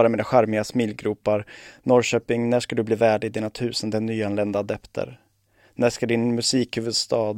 bara mina charmiga smilgropar? Norrköping, när ska du bli värdig dina tusende nyanlända adepter? När ska din musikhuvudstad